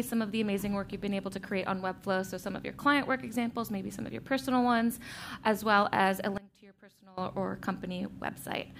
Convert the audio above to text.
some of the amazing work you've been able to create on Webflow, so some of your client work examples, maybe some of your personal ones, as well as a link to your personal or company website.